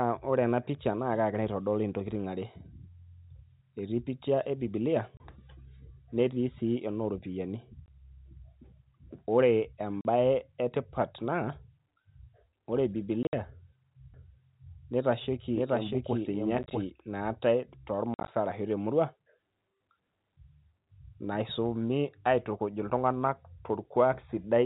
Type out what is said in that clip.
ore ena picha naa kaagira aitodol intokitin are ,ore ene dukuya etii picha e bibilia, netii sii enooropiyiani, ore ebae etipat naa ore bibilia, neitasheiki ebuku sinyati naatae toormaasae ashu temurua naisumi aitukuj iltunganak torkuaak sidai